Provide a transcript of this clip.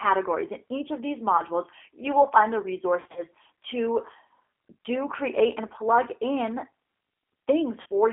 categories, in each of these modules, you will find the resources to do, create, and plug in things for